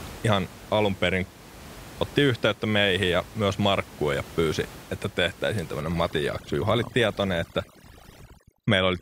ihan alun perin otti yhteyttä meihin ja myös Markkuun ja pyysi, että tehtäisiin tämmöinen Matin jakso. Juha oli no. tietoinen, että meillä oli